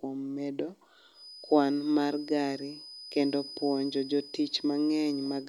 kuom medo kwan mar gari kendo puonjo jotich mang'eny mag